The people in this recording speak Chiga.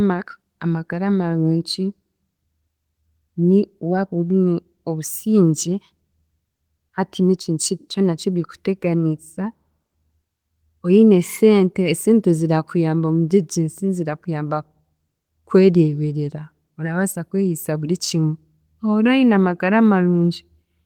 ma- amagara marungi ni waaba oine obusingye hatiine ekintu kyona kirikuteganiisa, oine esente, esente zirakuyamba muryenginsi zirakuyamba kwereeberera orabaasa kwehiisa buri kimwe, aho ora oine amagara marungi